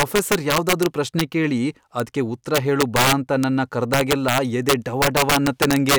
Professor ಯಾವ್ದಾದ್ರೂ ಪ್ರಶ್ನೆ ಕೇಳಿ ಅದ್ಕೆ ಉತ್ರ ಹೇಳು ಬಾ ಅಂತ ನನ್ನ ಕರ್ದಾಗೆಲ್ಲ ಎದೆ ಡವಡವ ಅನ್ನತ್ತೆ ನಂಗೆ.